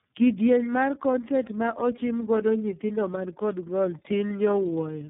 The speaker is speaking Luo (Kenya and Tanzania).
Kidieny mara kontent ma ochim godo nyithindo man kod ng'ol tin nyowuoyo.